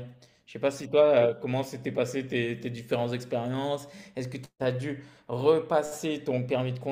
Je sais pas si toi, euh, comment s'étaient passées tes, tes différentes expériences? Est-ce que tu as dû repasser ton permis de